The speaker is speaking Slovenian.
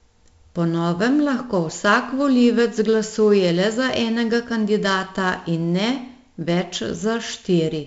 Po novem lahko vsak volivec glasuje le za enega kandidata in ne več za štiri.